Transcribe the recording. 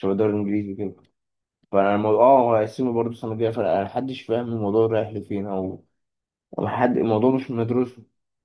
شبه الدوري الانجليزي كده فانا الموضوع اه هيقسموا برضه السنه الجايه فرق انا محدش فاهم الموضوع رايح لفين او أو حد الموضوع مش مدروس